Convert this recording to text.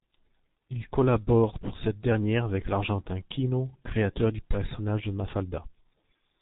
Il collabore pour cette dernière avec l'argentin Quino, créateur du personnage de Mafalda.